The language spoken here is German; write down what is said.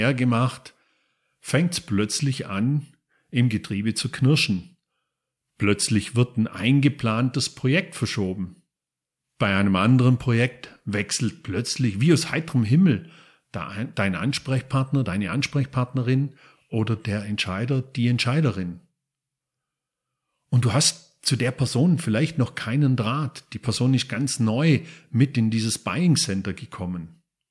gemacht, fängt es plötzlich an, im Getriebe zu knirschen. Plötzlich wird ein eingeplantes Projekt verschoben. Bei einem anderen Projekt wechselt plötzlich wie aus heiterem Himmel dein Ansprechpartner, deine Ansprechpartnerin oder der Entscheider, die Entscheiderin. Und du hast zu der Person vielleicht noch keinen Draht. Die Person ist ganz neu mit in dieses Buying Center gekommen.